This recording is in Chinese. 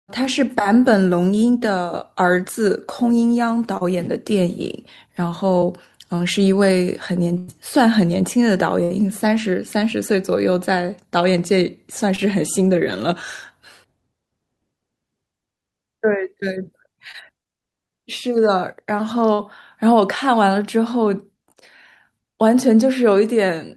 它是坂本龙一的儿子空音央导演的电影，然后嗯，是一位很年轻，算很年轻的导演，应三十三十岁左右，在导演界算是很新的人了。对对，是的，然后，然后我看完了之后，完全就是有一点